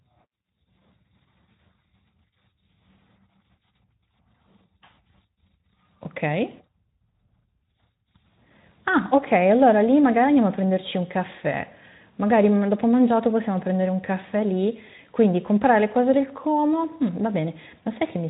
Ok? Ah, ok, allora lì magari andiamo a prenderci un caffè. Magari mm, dopo mangiato possiamo prendere un caffè lì, quindi comprare le cose del Como, mm, va bene. Ma sai che mi